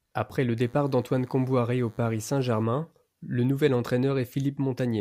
Après le départ d'Antoine Kombouaré au Paris Saint-Germain, le nouvel entraîneur est Philippe Montanier.